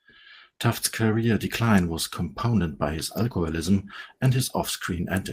Tuft's career decline was compounded by his alcoholism and his off-screen